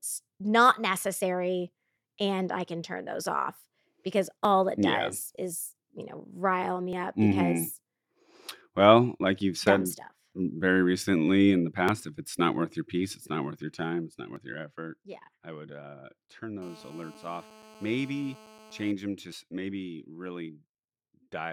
not necessary, and I can turn those off because all it does yeah. is you know rile me up mm-hmm. because. Mm. Well, like you've said, stuff very recently in the past if it's not worth your peace it's not worth your time it's not worth your effort yeah i would uh, turn those alerts off maybe change them to maybe really